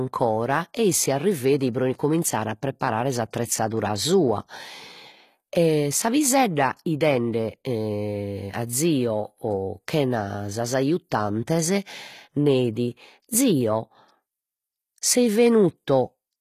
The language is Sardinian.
ancora, e isse arriveit pro incominzare a preparare s'attrezzadura sua, e sa pisedda 'idende a zio o chena sas aggiuantes neit: zio sei venuto